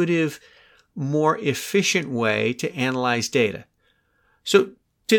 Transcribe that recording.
more efficient way to analyze data. So